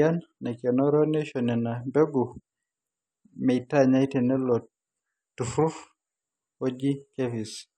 naikenoro neisho nena mpegu metanyai teilo turrur oji KEPHIS